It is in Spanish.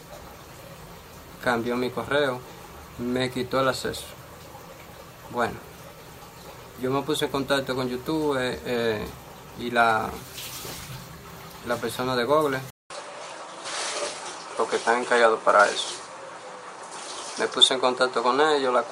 cambió mi correo me quitó el acceso. Bueno, yo me puse en contacto con YouTube eh, eh, y la, la persona de Google, porque están encallados para eso. Me puse en contacto con ellos, la